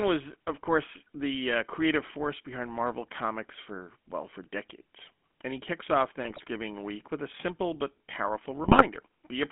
was, of course, the uh, creative force behind Marvel Comics for, well, for decades. And he kicks off Thanksgiving week with a simple but powerful reminder be